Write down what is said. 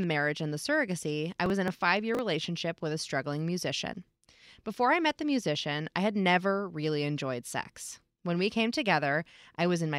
the marriage and the surrogacy, I was in a five year relationship with a struggling musician. Before I met the musician, I had never really enjoyed sex. When we came together, I was in my